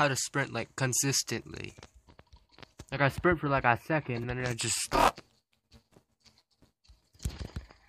how to sprint, like, consistently. Like, I sprint for like a second, and then I just stop.